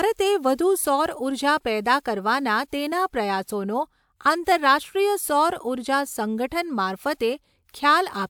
ભારતે વધુ સૌર ઉર્જા પેદા કરવાના તેના પ્રયાસોનો આંતરરાષ્ટ્રીય સૌરઊર્જા સંગઠન મારફતે ખ્યાલ